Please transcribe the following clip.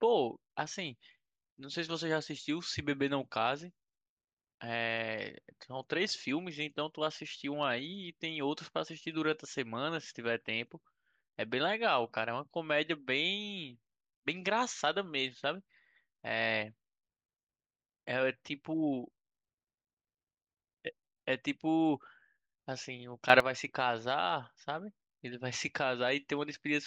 Pô, assim, não sei se você já assistiu Se Beber Não Case. É, são três filmes, então tu assistiu um aí e tem outros pra assistir durante a semana, se tiver tempo. É bem legal, cara. É uma comédia bem, bem engraçada mesmo, sabe? É, é é tipo, é tipo, assim, o cara vai se casar, sabe? Ele vai se casar e tem uma despedida de